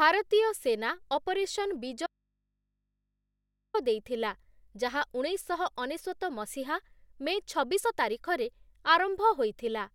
ଭାରତୀୟ ସେନା ଅପରେସନ ବିଜୟ ଦେଇଥିଲା, ଯାହା ଉଣେଇଶଶହ ଅନେଶ୍ୱତ ମସିହା ମେ ଛବିଶ ତାରିଖରେ ଆରମ୍ଭ ହୋଇଥିଲା ।